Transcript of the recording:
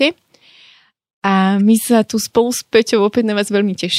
A my sa tu spolu s Peťou opäť na vás veľmi